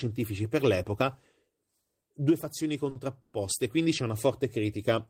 fantascientifici per l'epoca, due fazioni contrapposte, quindi c'è una forte critica